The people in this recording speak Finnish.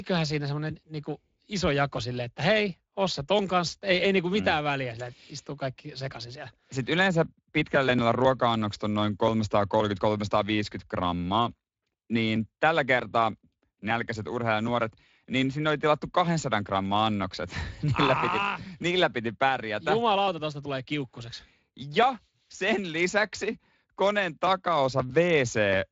Tehtiinköhän siinä semmoinen niin iso jako silleen, että hei, ossa ton kanssa, ei, ei niinku mitään mm. väliä, sillä istuu kaikki sekaisin siellä. Sitten yleensä pitkällä lennolla ruoka-annokset on noin 330-350 grammaa, niin tällä kertaa nälkäiset nuoret, niin sinne oli tilattu 200 grammaa annokset. niillä, piti, niillä piti pärjätä. Jumalauta, tosta tulee kiukkuseksi. Ja sen lisäksi koneen takaosa WC